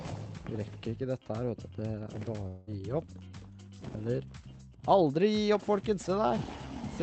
Vi rekker ikke dette her, vet du. Det er bare gi opp. Eller Aldri gi opp, folkens! Se der! Se